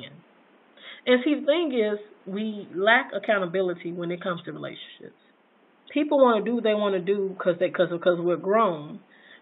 end. And see, the thing is, we lack accountability when it comes to relationships. People want to do what they want to do because they because because we're grown